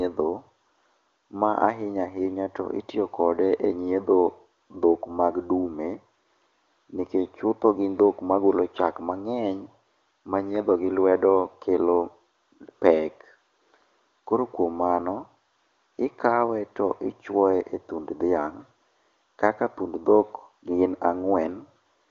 nyiedho ma ahinya ahinya to itiyo kode e nyiedho dhok mag dume. Nikech chutho gin dhok magolo chak mang'eny ma nyiedho gi lwedo kelo pek. Koro kuom mano, ikawe to ichuoye e thund dhiang' kaka thund dhok gin ang'wen,